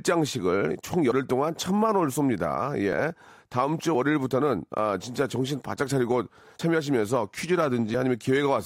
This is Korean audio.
10장씩을 총 열흘 동안 1000만 원을 쏩니다. 예. 다음 주 월요일부터는 아 진짜 정신 바짝 차리고 참여하시면서 퀴즈라든지 아니면 기회가 왔을